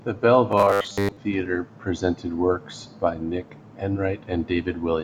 The Belvoir Saint Theatre presented works by Nick Enright and David